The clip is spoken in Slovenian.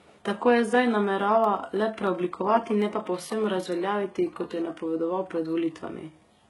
Tako jo zdaj namerava le preoblikovati, ne pa povsem razveljaviti, kot je napovedoval pred volitvami.